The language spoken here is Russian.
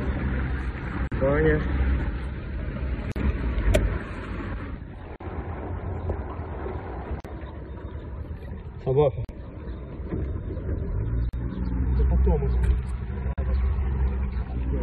Баня. Собака. Это потом уже.